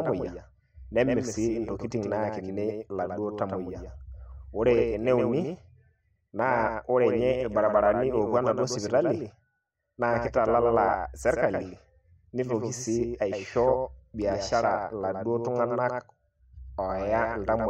iltamoyia, nemir sii intokiting' nayakini iladuo tamoyia. Ore eneuni, naa ore nye irbarabarani oopuo enaduo sipitali, na kitalala sirkali, nitoki si aisho biashara laduo tung'anak ooya